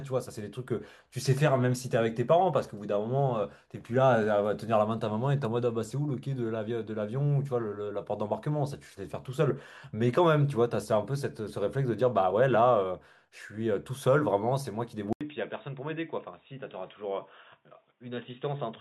tu vois, ça c'est des trucs tu sais faire même si t'es avec tes parents, parce qu'au bout d'un moment, euh, t'es plus là euh, à tenir la main de ta maman et t'es en mode ah bah c'est où le quai de l'avi- de l'avion, ou tu vois, le- le- la porte d'embarquement, ça tu sais faire tout seul. Mais quand même, tu vois, t'as c'est un peu cette, ce réflexe de dire bah ouais, là, euh, je suis euh, tout seul, vraiment, c'est moi qui débrouille, puis y a personne pour m'aider, quoi. Enfin, si, t'as- t'auras toujours euh, une assistance, un